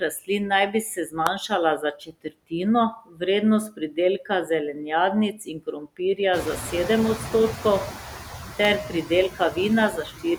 rastlin naj bi se zmanjšala za četrtino, vrednost pridelka zelenjadnic in krompirja za sedem odstotkov ter pridelka vina za štiri